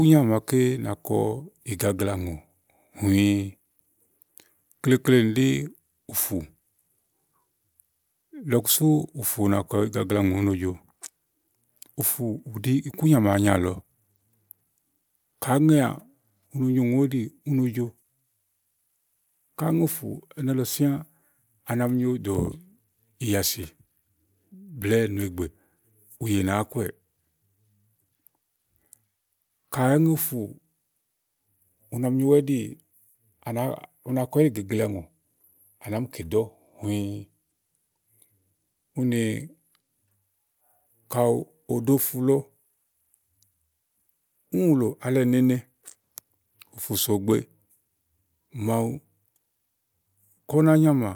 maké nakɔ igagla ŋò huĩ. Uklekle nì ɖí ùfù. Lɔku sú ùfù nakɔ igagla ŋò ú no j̄o. Ùfù ɖìì ikúnyà ma nyaàlɔ úni úno nyo ù ŋò ó ɖi ùno j̄o. kaɖi èé ŋe ùfù ɛnɛ́ ami ù nà mi nyo wɛ ɖifò do ìyìàsì. blɛ̀ɛ nuegbè ùyè nàá kowɛ. Kàyi eŋe ùfù u no nyowɛ ɛ́ɖi, una kɔ íɖì gagla ùŋò à ná nì kè dɔ huî. Úni ka òɖo ùfù lɔ úni wùlò alɛnene, ùfù sò gbe kàyi ú nà nyàmà